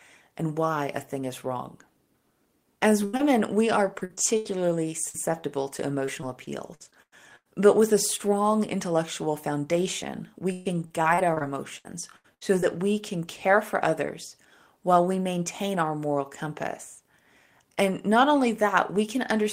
and why a thing is wrong. As women, we are particularly susceptible to emotional appeals. But with a strong intellectual foundation, we can guide our emotions so that we can care for others while we maintain our moral compass. And not only that, we can understand